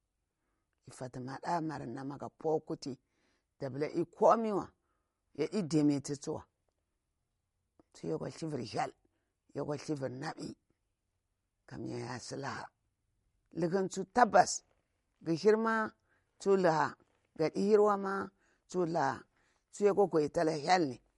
Efatu maɗa marnamah kah pukwa kuti da pala ekumi yadi dimititsiwa tsu yakwa thlivir hyel yakwa thlivi. nabi kamir yasi luhah. Luhum mah tabas. ga hirmah tsu luhuha gadi hirawama tsu luhuha. tsu yakwa gudita lah hyel